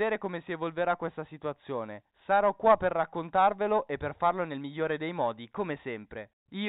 come si evolverà questa situazione. Sarò qua per raccontarvelo e per farlo nel migliore dei modi, come sempre.